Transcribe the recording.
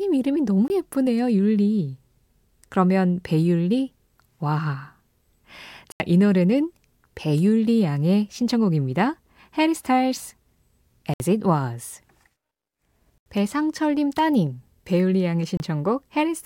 이름이 너무 예쁘네요, 율리. 그러면 배율리? 와. 자, 이 노래는 배율리 양의 신청곡입니다. 해리 스타일스, As It Was. 배상철님 따님, 배율리 양의 신청곡